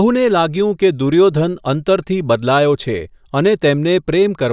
સહુને લાગ્યું કે દુર્યોધન અંતરથી બદલાયો છે અને તેમને પ્રેમ